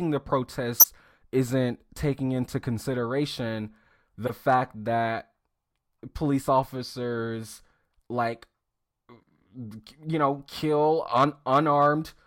the protest isn't taking into consideration the fact that police officers like you know kill un- unarmed